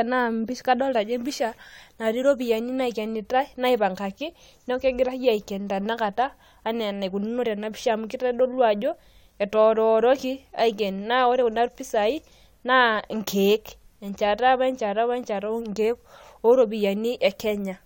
naa kadolta naa kadolta ajo episha natii iropiyiani naipangaki neeku kegirai aiken tenakata enaa enaikununo tenapisha amu kitodolu ajo etororoki aiken, naa ore kuna pisai naa inkeek ,enchata we enchata inkeek oo iropiyiani ekenya.